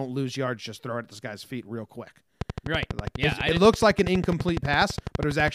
lose yards, just throw it at this guy's feet real quick." Right. Like yeah, it looks like an incomplete pass, but it was actually